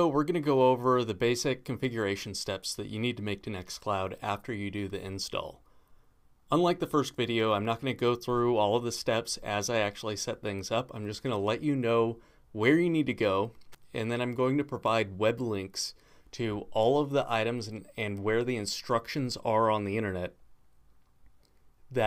we're going to go over the basic configuration steps that you need to make to Nextcloud after you do the install. Unlike the first video, I'm not going to go through all of the steps as I actually set things up. I'm just going to let you know where you need to go, and then I'm going to provide web links to all of the items and, and where the instructions are on the internet that